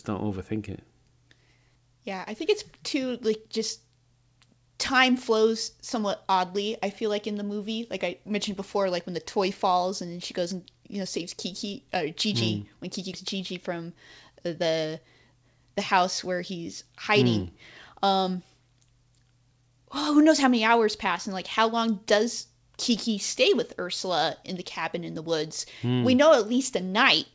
not overthink it. Yeah, I think it's too like just time flows somewhat oddly. I feel like in the movie, like I mentioned before, like when the toy falls and she goes and you know saves Kiki or uh, Jiji mm. when Kiki Jiji from uh, the the house where he's hiding. Mm. Um, oh, who knows how many hours pass and like how long does Kiki stay with Ursula in the cabin in the woods? Mm. We know at least a night,